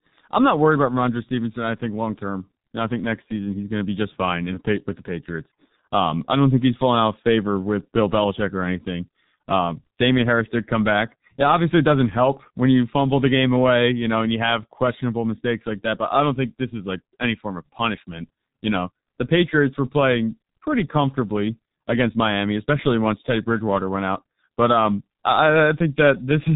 I'm not worried about Rhamondre Stevenson. I think long term, you know, I think next season he's going to be just fine in the with the Patriots. Um, I don't think he's falling out of favor with Bill Belichick or anything. Uh, Damien Harris did come back it obviously doesn't help when you fumble the game away, you know, and you have questionable mistakes like that. But I don't think this is like any form of punishment. You know, the Patriots were playing pretty comfortably against Miami, especially once Teddy Bridgewater went out. But um, I, I think that this is